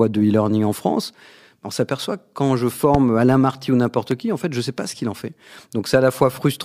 boîte de e-learning en France on s'aperçoit que quand je forme Alain Marty ou n'importe qui, en fait, je ne sais pas ce qu'il en fait. Donc c'est à la fois frustrant